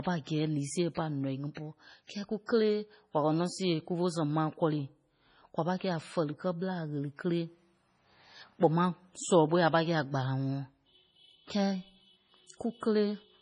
pâi gɛ̂i lii sêe é pâ ǹɔii ŋí pɔ́. Kɛ́ɛ kú kélee kwa kɛ̀ nɔ́ seei kúfe sɛŋ maa kɔ́rii, kwa pâi kɛ̂i a fɛli kɛ́ ɓela ɣele kélee. Kpɔŋ maa sɔlɔ ɓói a pâi kɛ́i a gbanaŋɔɔ. Kɛ́ɛ kú kélee